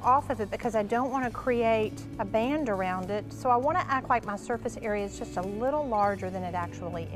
off of it because I don't want to create a band around it, so I want to act like my surface area is just a little larger than it actually